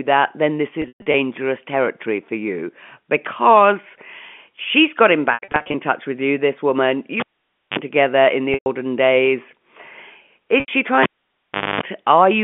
that, then this is a dangerous territory for you because She's got him back back in touch with you, this woman. You together in the olden days. Is she trying Are you